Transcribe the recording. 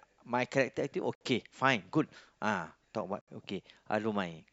my character attitude okay fine good ah talk what okay I don't mind